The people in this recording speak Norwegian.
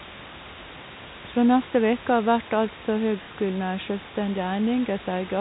Frå neste veke av vert altså høgskulen ei sjølvstendig eining, eit eige